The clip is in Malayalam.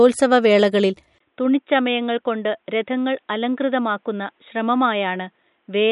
രഥോത്സവ വേളകളിൽ തുണിച്ചമയങ്ങൾ കൊണ്ട് രഥങ്ങൾ അലംകൃതമാക്കുന്ന ശ്രമമായാണ് വേല